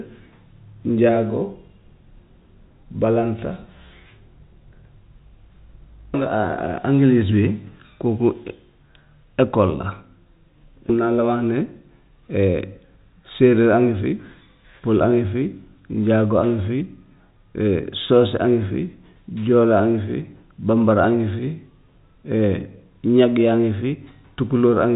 njaago, balanta. Am na ambience bi kooku ekool la mun naa la wax ne séeréer a ngi fi, pël a ngi fi, njaago a ngi fi, soose a ngi fi, joola a ngi fi, bambara a ngi fi, ñag yaa ngi fi, tukulóor a